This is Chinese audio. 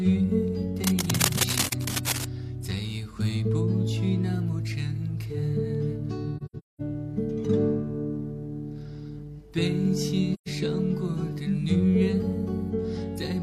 郁。那么诚恳。被情伤过的女人，再